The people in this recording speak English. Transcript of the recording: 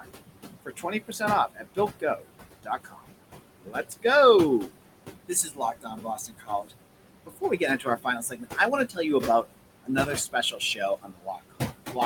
LOCKED for 20% off at builtgo.com. Let's go. This is Locked On Boston College. Before we get into our final segment, I want to tell you about another special show on the Lock, Locked On